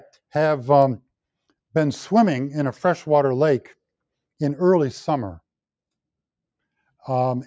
have um, been swimming in a freshwater lake in early summer. Um,